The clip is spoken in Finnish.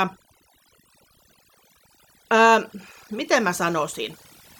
äh, miten mä sanoisin,